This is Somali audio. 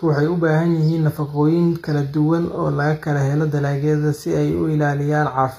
waxay u baahan yihiin nafaqooyin kala duwan oo laga helo dalagyada si ay u ilaaliyaan